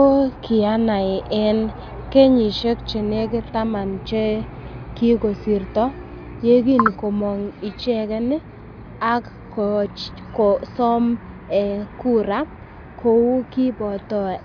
kianai eng kenyishek chelekit taman che kikosirto yekingomong icheken ak kosom kura kou kipoto